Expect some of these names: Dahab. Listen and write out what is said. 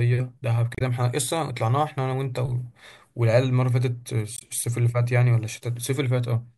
عربية دهب كده احنا لسه طلعناها احنا انا وانت و- والعيال المرة اللي فاتت آه، الصيف اللي فات يعني ولا الشتاء الصيف اللي فات اه